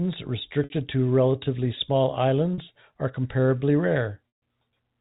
restricted to relatively small islands are comparably rare.